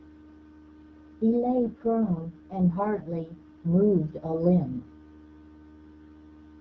He lay prone and hardly moved a limb.